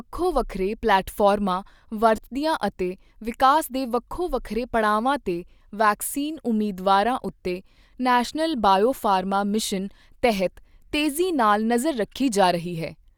ਵੱਖੋ ਵੱਖਰੇ ਪਲੈਟਫ਼ਾਰਮਾਂ ਵਰਤਦਿਆਂ ਅਤੇ ਵਿਕਾਸ ਦੇ ਵੱਖੋ ਵੱਖਰੇ ਪੜਾਵਾਂ ਤੇ ਵੈਕਸੀਨ ਉਮੀਦਵਾਰਾਂ ਉੱਤੇ ਨੈਸ਼ਨਲ ਬਾਇਓਫ਼ਾਰਮਾ ਮਿਸ਼ਨ ਤਹਿਤ ਤੇਜ਼ੀ ਨਾਲ ਨਜ਼ਰ ਰੱਖੀ ਜਾ ਰਹੀ ਹੈ।